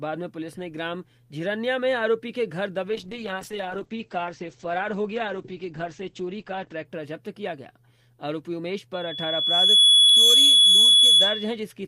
बाद में पुलिस ने ग्राम झिरनिया में आरोपी के घर दबिश दी यहाँ से आरोपी कार से फरार हो गया आरोपी के घर से चोरी का ट्रैक्टर जब्त किया गया आरोपी उमेश पर 18 अपराध चोरी लूट के दर्ज हैं जिसकी